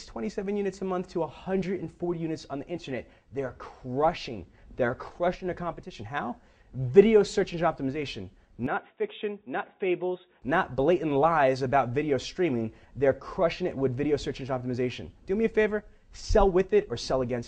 27 units a month to 140 units on the internet. They're crushing. They're crushing the competition. How? Video search engine optimization. Not fiction, not fables, not blatant lies about video streaming. They're crushing it with video search engine optimization. Do me a favor, sell with it or sell against